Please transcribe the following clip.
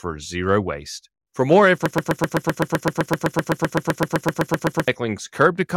for zero waste. For more information Recycling's Curb to